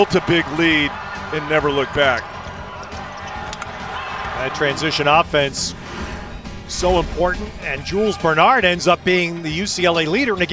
a big lead, and never looked back. That transition offense so important. And Jules Bernard ends up being the UCLA leader in a